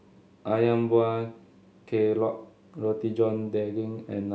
ayam Buah Keluak Roti John Daging and